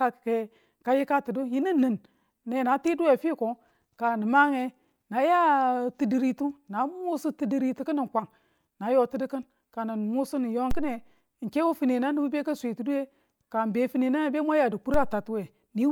makake, ka yika tinu yinu nin, ne nan tidu we fiko ka ni mange na ya tidiritu na musu tidiritu kini kwang na yotini kin ka nin musu nin yongi kine nke wu finenang nibu beka swetinuwe kan be finange be mwang yadu kuru a tattiwe mu